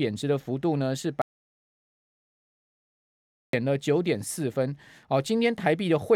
贬值的幅度呢是百贬了九点四分哦。今天台币的汇